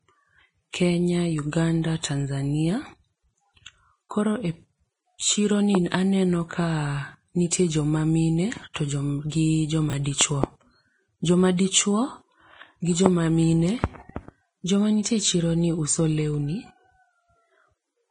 Kenya, Uganda, Tanzania. Koro e chiro ni aneno ka nitie joma mine gi joma dichuo. Joma dichuo gi joma mine. Jomanitie e chiro ni uso lewni,